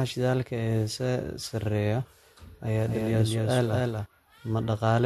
shidaalka ee sareeya ayaa dhaliya su’aal ah: ma dhaqaale